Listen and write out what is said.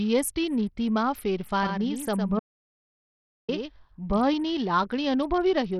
GST. નીતિમાં ફેરફારની સંભવિત ભયની લાગણી અનુભવી રહ્યો